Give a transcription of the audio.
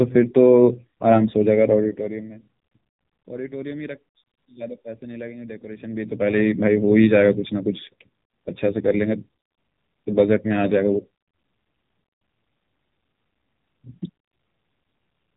तो फिर तो आराम से हो जाएगा ऑडिटोरियम में तो ऑडिटोरियम ही रख ज़्यादा पैसे नहीं लगेंगे डेकोरेशन भी तो पहले ही भाई हो ही जाएगा कुछ ना कुछ अच्छा से कर लेंगे तो बजट में आ जाएगा वो